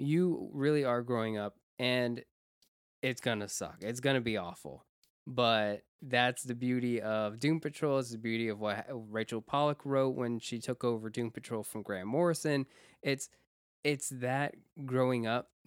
You really are growing up, and it's gonna suck. It's gonna be awful. But that's the beauty of Doom Patrol. It's the beauty of what Rachel Pollack wrote when she took over Doom Patrol from Grant Morrison. It's it's that growing up